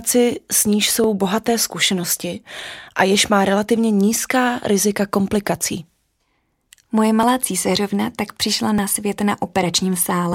operaci, s níž jsou bohaté zkušenosti a jež má relativně nízká rizika komplikací. Moje malá císařovna tak přišla na svět na operačním sále